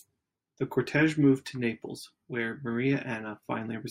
The cortege moved to Naples, where Maria Anna finally